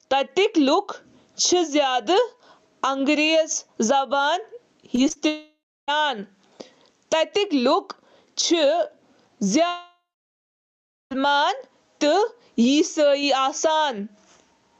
سۭتۍ: نسلی گروپ: نائیجیریاہس منٛز چِھ 250 کھوتہٕ زیادٕ نسلی گروپ، بشمول Hausa Fulani, Igbo, Yoruba, Edo, Ibibio Anang Efik, تہٕ اجاو۔ زبانہٕ: نائیجیریاہس منٛز چھِ 50 کھۄتہٕ زِیٛادٕ زبانہٕ، کھیٚن، فیشن خاندان، کھیل تہٕ باقی شٲمل۔